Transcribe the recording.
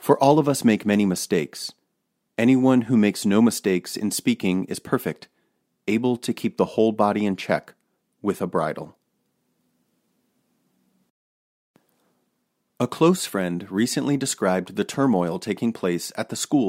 For all of us make many mistakes. Anyone who makes no mistakes in speaking is perfect, able to keep the whole body in check with a bridle. A close friend recently described the turmoil taking place at the school